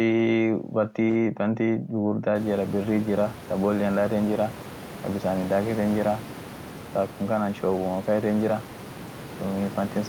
beekai anin. lamaan anin beek hand soa iyoo power so beekai. hand so ka mukfaan dadafetenu. mukeenfa, koraanfa ka ibidaan bobeefetenu. isun huji suniin midaaseniei. power son mukeen gugurdaan dadoosenie, baaofan